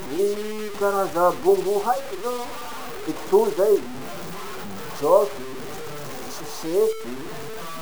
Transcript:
Ny karaza bonbon haiko zay: pecto zay, joke, sosety,